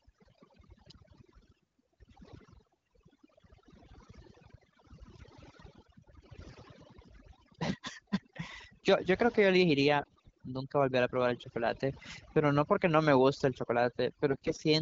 Yo, yo creo que yo elegiría nunca volver a probar el chocolate, pero no porque no me gusta el chocolate, pero es que siento